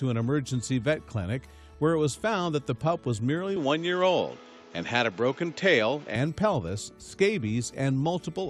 to an emergency vet clinic where it was found that the pup was merely one year old and had a broken tail and pelvis, scabies, and multiple